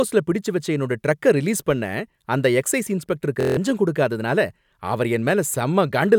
பிடிச்சு வைச்ச என்னோட ட்ரக்க ரிலீஸ் பண்ண அந்த எக்சைஸ் இன்ஸ்பெக்டருக்கு லஞ்சம் கொடுக்காததனால அவர் என்மேல செம்ம காண்டுல